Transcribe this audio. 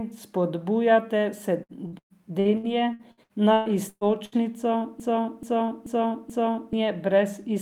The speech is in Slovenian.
spodbujate sedenje na iztočnico sedenje brez